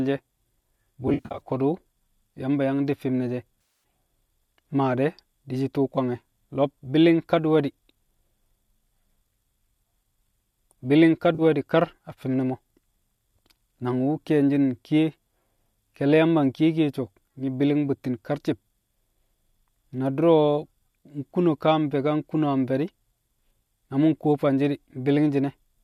she̱, bu̱lta ko̱du̱ Yamba yang de fi̱m ne̱ she̱ maa de̱, di̱ shi̱ tṵṵ Kwange̱, lo̱b bi̱li̱ng kadi̱we̱di̱, bi̱li̱ng kadi̱wẹdi̱, kar a fi̱m ne̱ mo̱, nang wu̱ ke̱nshi̱n nkiye, ke̱lle̱ Yamba nkiye kiye so̱ nyi̱ bi̱li̱ng bu̱tti̱n karci̱b, na du̱ro̱ nkuno ka a nfẹ, ka nkuno a mfe̱ di̱, na mu̱ nkuwo fanshi̱ di̱, bi̱li̱ng shi̱nẹ.